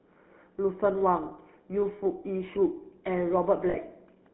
Lucien Wang Yu Foo Yee Shoon and Robert Black